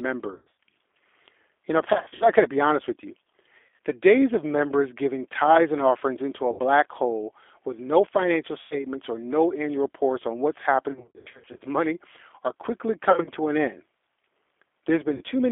members. You know, pastors, I got to be honest with you. The days of members giving tithes and offerings into a black hole with no financial statements or no annual reports on what's happening with the church's money are quickly coming to an end. There's been too many